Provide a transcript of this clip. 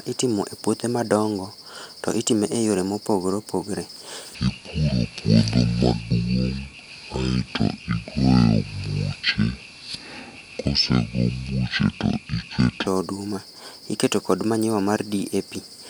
itimo e puothe madongo to itime e yore mopogore opogre. Ipuro puodho maduong' aeto igoyo buche kosego buche to iketo oduma, iketo kod manyiwa mar DAP.